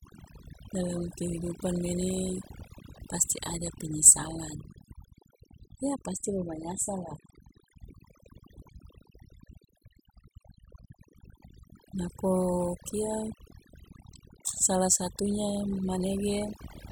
dalam kehidupan mene pasti ada penyesalan, ya pasti wo manyasal lah. Nako kia, salah satunya manege